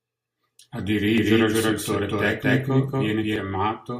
A dirigere il settore tecnico viene chiamato